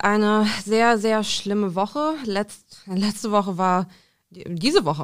eine sehr, sehr schlimme Woche. Letzt, letzte Woche war diese Woche